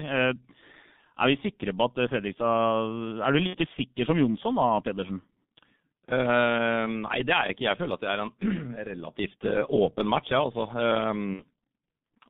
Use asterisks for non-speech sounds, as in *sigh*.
Er vi sikre på at Fredrikstad Er du like sikker som Jonsson da, Pedersen? Uh, nei, det er jeg ikke. Jeg føler at det er en *clears throat* relativt åpen match, jeg ja, altså. Um,